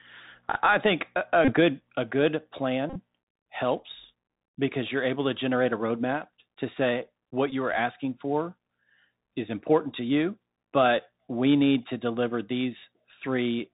I think a good a good plan helps because you're able to generate a roadmap to say what you are asking for is important to you, but we need to deliver these three